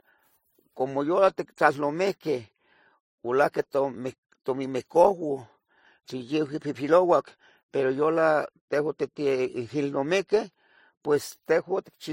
como yoti tlalnomiquih youalahqueh tomihmicauan tlen yehuan ouihuilouac, pero yola yomihmiqueh pos tejuan